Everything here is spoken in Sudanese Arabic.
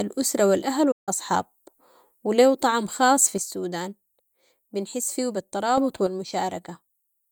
الاسره و الاهل و الاصحاب و ليهو طعم خاص في السودان، بنحس فيهو بالترابط و المشاركة،